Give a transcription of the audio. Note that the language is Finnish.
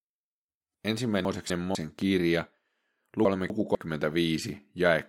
Ensimmäinen Mooseksen kirja, luku 35, jae